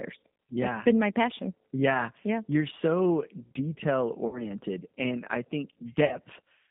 others. Yeah. it has been my passion. Yeah. Yeah. You're so detail oriented. And I think depth